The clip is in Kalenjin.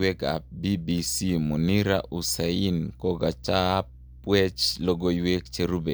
ap BBC Munira Hussain kokachaapwech logok cherupe